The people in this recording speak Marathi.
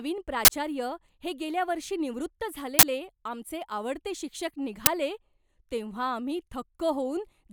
नवीन प्राचार्य हे गेल्या वर्षी निवृत्त झालेले आमचे आवडते शिक्षक निघाले तेव्हा आम्ही थक्क होऊन